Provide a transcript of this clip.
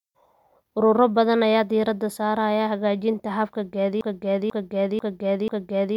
Ururo badan ayaa diiradda saaraya hagaajinta hababka gaadiidka